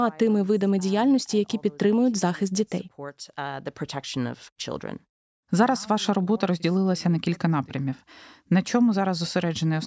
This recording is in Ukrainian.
тими видами діяльності, які підтримують захист дітей. Uh, зараз ваша робота розділилася на кілька напрямів. На чому зараз зосереджений